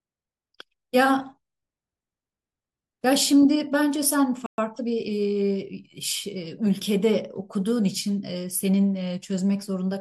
Ya Ya şimdi bence sen farklı bir e, ş- e, ülkede okuduğun için e, senin e, çözmek zorunda